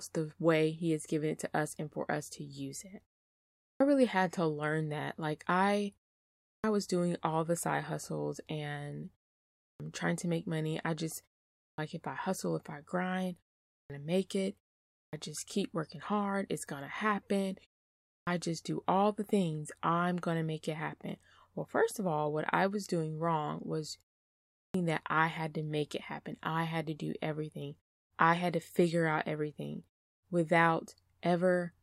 the way He has given it to us and for us to use it. really had to learn that. Like, I I was doing all the side hustles and um, trying to make money, I just like if I hustle, if I grind, to make it. I just keep working hard, it's going to happen. I just do all the things, I'm going to make it happen. Well, first of all, what I was doing wrong was thinking that I had to make it happen. I had to do everything. I had to figure out everything without ever